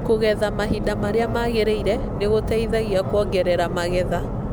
Kũgetha mahinda marĩa magĩrĩire nĩ gũteithagia kuongerera magetha.